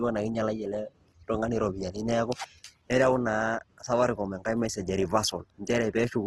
enaa kinyalayie ele tung'ani ropiyaiani neeku. Nereu naa safaricom enkae mesej e reversal ,njere peshukuni